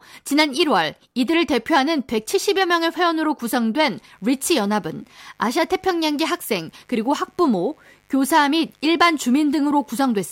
지난 1월 이들을 대표하는 170여 명의 회원으로 구성된 리치 연합은 아시아 태평양계 학생 그리고 학부모, 교사 및 일반 주민 등으로 구성됐으며